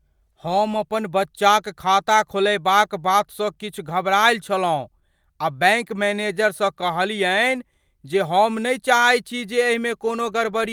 हम अपन बच्चाक खाता खोलयबाक बातसँ किछु घबरायल छलहुँ आ बैंक मैनेजरसँ कहलियनि जे हम नहि चाहैत छी जे एहिमे कोनो गड़बड़ी